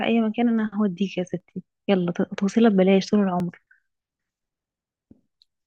اي مكان انا هوديك يا ستي يلا ت- توصيلها ببلاش طول العمر